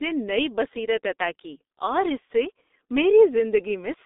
نئی بصیرت عطا کی اور اس سے میری زندگی میں